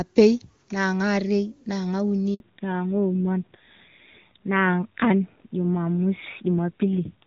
Apei na ngarae naa ngauni naa ngomubr naa ngukan jumamos jumapili.